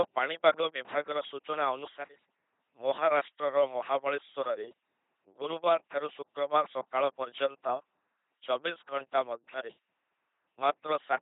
ପାଣିପାଗ ବିଭାଗର ସୂଚନା ଅନୁସାରେ, ମହାରାଷ୍ଟ୍ରର ମହାବଳେଶ୍ଵରରେ, ଗୁରୁବାର ଠାରୁ ଶୁକ୍ରବାର ସକାଳ ପର୍ଯ୍ୟନ୍ତ ଚବିଶ ଘଣ୍ଟା ମଧ୍ୟରେ ମାତ୍ର